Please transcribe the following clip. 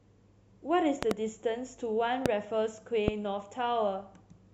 what is the distance to One Raffles Quay North Tower